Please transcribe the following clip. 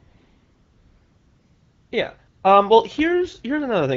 Yeah. Um, well, here's here's another thing